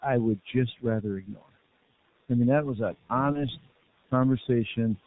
I would just rather ignore. I mean, that was an mm. honest, conversation